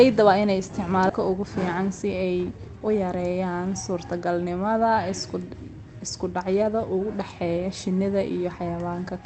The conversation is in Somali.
waa in ay isticmaalaan ugu fiican si ay u yareeyaan suurtagalnimada isku dhacyada u dhexeeya shinida iyo xayawaanka